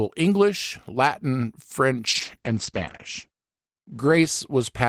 English, Latin, French, and Spanish. Grace was